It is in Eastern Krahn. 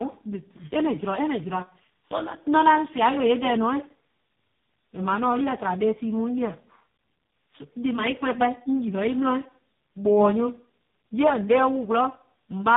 any :zorn any :zorn, so :mor 'on 'da 'on sea' :yee' :eh :ne 'de eh 'di :eh, eh :da 'o :mor 'on se 'de 'yi-dih tba bla tu+-a mu 'on 'ye-'. So deh :dao' klehkpeh 'on :yi-dih 'de en 'di 'weh. :bobo: nyor+ dih, 'on :baa'